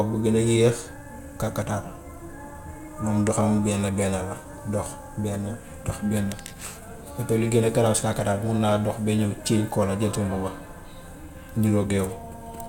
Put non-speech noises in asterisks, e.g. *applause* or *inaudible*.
wax bi gën a yéex *noise* kakataar la, moom doxam benn benn la, dox benn dox benn. Ba li gën a garaaw si kakataar mun naa dox ba ñëw change color *unintelligible* niroog yow,